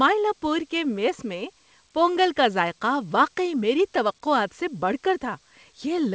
مائیلاپور کے میس میں پونگل کا ذائقہ واقعی میری توقعات سے بڑھ کر تھا۔ یہ